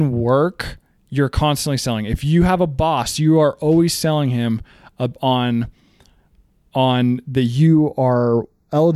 work, you're constantly selling. If you have a boss, you are always selling him uh, on on that you are